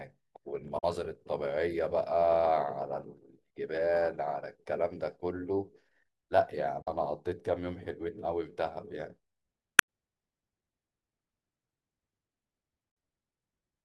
والمناظر الطبيعيه بقى على الجبال على الكلام ده كله لا يعني انا قضيت كام يوم حلوين قوي في دهب يعني